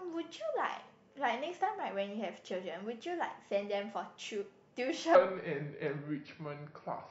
would you like like next time right when you have children would you like send them for tui~ tuition and enrichment classes